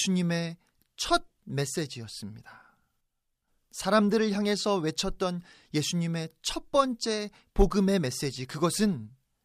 예수님의 첫 메시지였습니다. 사람들을 향해서 외쳤던 예수님의 첫 번째 복음의 메시지, 그것은